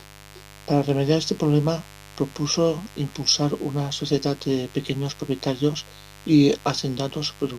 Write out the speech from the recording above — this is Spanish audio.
Para remediar este problema, propuso impulsar una sociedad de pequeños propietarios y hacendados